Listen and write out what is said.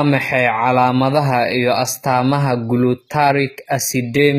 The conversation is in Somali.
maxay calaamadaha iyo astaamaha Glutaric acidemia